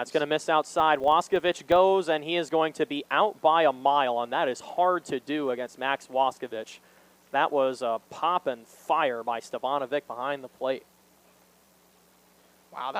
That's going to miss outside. Waskovich goes, and he is going to be out by a mile, and that is hard to do against Max Waskovich. That was a pop and fire by Stevanovic behind the plate. Wow, that